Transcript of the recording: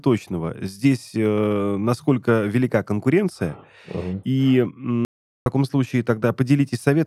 цветочного, здесь насколько велика конкуренция, и в таком случае тогда поделитесь советом,